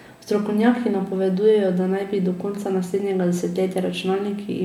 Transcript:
Strokovnjaki napovedujejo, da naj bi do konca naslednjega desetletja računalniki